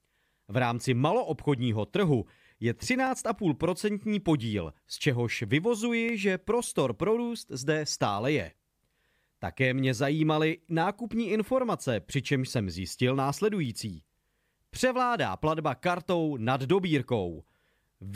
V rámci maloobchodního trhu je 13,5% podíl, z čehož vyvozuji, že prostor pro růst zde stále je. Také mě zajímaly nákupní informace, přičemž jsem zjistil následující. Převládá platba kartou nad dobírkou –